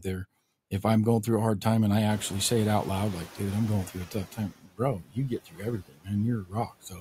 there. If I'm going through a hard time and I actually say it out loud, like, dude, I'm going through a tough time, bro, you get through everything, man. You're a rock, so